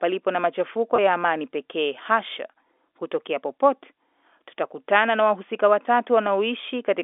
palipo na machafuko ya amani pekee. Hasha, hutokea popote. Tutakutana na wahusika watatu wanaoishi katika